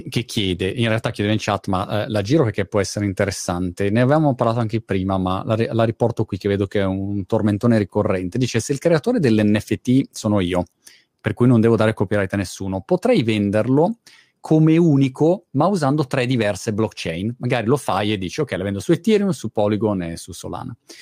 che, chiede, in realtà chiede in chat, ma eh, la giro perché può essere interessante. Ne avevamo parlato anche prima, ma la, la, riporto qui che vedo che è un tormentone ricorrente. Dice, se il creatore dell'NFT sono io, per cui non devo dare copyright a nessuno, potrei venderlo come unico, ma usando tre diverse blockchain. Magari lo fai e dici, ok, la vendo su Ethereum, su Polygon e su Solana.